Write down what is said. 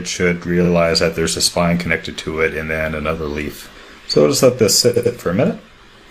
should realize that there's a spine connected to it and then another leaf. So we'll just let this sit for a minute.